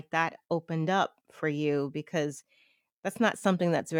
that opened up for you? Because that's not something that's